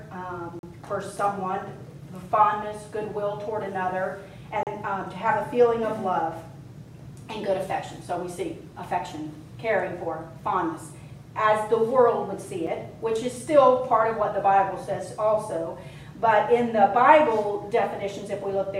um, for someone, fondness, goodwill toward another, and um, to have a feeling of love and good affection. So we see affection, caring for, fondness, as the world would see it, which is still part of what the Bible says also. But in the Bible definitions, if we look